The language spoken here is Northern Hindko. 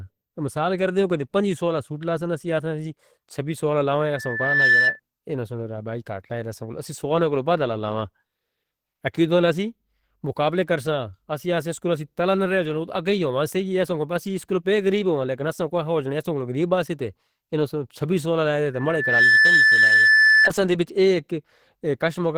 مثال کردے ہیں، کہتے ہیں پچیس سولہ سوٹ لائیں سان، ہم نے کہا چھبیس سولہ لائیں سان، ہم نے کہا نہیں، انہوں نے کہا بابا جی کٹ لائیں، ہم نے کہا سوٹ لائیں، عقیدت اللہ سی، مقابلے کرسان، ہم نے سکول سے تلن نہ رہتے، آگئی ہوں، صحیح ہے، ہم نے کہا بس سکول پہ غریب ہوں، لیکن ہم نے کہا ہو جائیں، ہم نے کہا غریب بات سے، انہوں نے کہا چھبیس سولہ لائیں تھے، ملے کرالے جی پچیس سولہ لائیں تھے، اسندے وچ ایک کشم